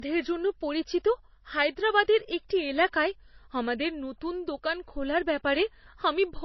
জন্য পরিচিত হায়দ্রাবাদের একটি এলাকায় আমাদের নতুন দোকান খোলার ব্যাপারে আমি